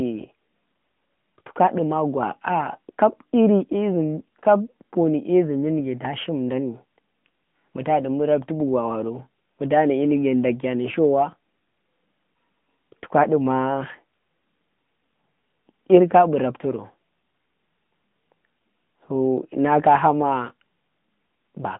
ke to ka duma gwa ah kab iri nye zum, kap poni nye zum ndi ndike ta shim ndang ndi mbu ta ndi mbu rabti bu gwaa waro, mbu tana ƙyinike ndakyen ndi sho wa, to ka duma yir ka bu rabtoro so na ka hama ba